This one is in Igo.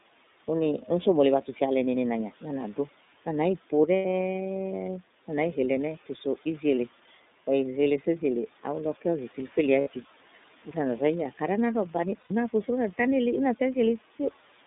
úni sú mòole bàa tu si alɛ nene nà anyà kása à nàɖò. Úni à ná yì poɖɛ́ɛ́ úni à ná yì nele so ízi èle awu lɔ ké ɔ zi tu féè li áyiti úni à nà zá yià kàɖi a ná ɖɔ bàni nàáa fu sro ú nà tá ízi míá èle,